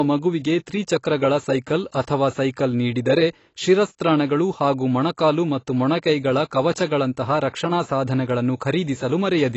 ಮಗುವಿಗೆ ತ್ರಿಚಕ್ರಗಳ ಸೈಕಲ್ ಅಥವಾ ಸೈಕಲ್ ನೀಡಿದರೆ, ಶಿರಸ್ತ್ರಾಣಗಳು ಹಾಗೂ ಮೊಣಕಾಲು ಮತ್ತು ಮೊಣಕೈಗಳ ಕವಚಗಳಂತಹ ರಕ್ಷಣಾ ಸಾಧನಗಳನ್ನು ಖರೀದಿಸಲು ಮರೆಯದಿರಿ.